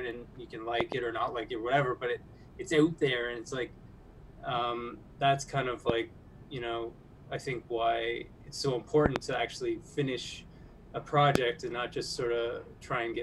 and you can like it or not like it whatever but it it's out there and it's like um, that's kind of like you know i think why it's so important to actually finish a project and not just sort of try and get